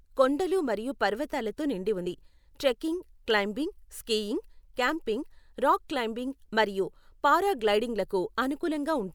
కొండలు మరియు పర్వతాలతో నిండి ఉంది, trekking, climbing, skiing, camping, rock climbing మరియు పారాగ్లైడింగ్లకు అనుకూలంగా